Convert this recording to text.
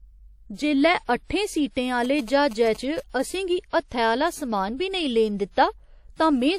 जेल्लै अट्ठें सीटें आह्‌ले ज्हाजै च असें गी हत्थै आह्‌ला समान बी नेईं लेन दित्ता तां में